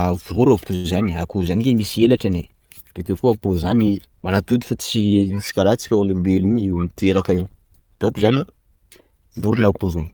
azo lazaina vorona akoho zany ai, akoho zany ange misy elatrany ai, bokeo koa akoho zany manatody fa tsy tsy karaha antsika io olombelona io miteraka io, donc zany vorona akoho zao.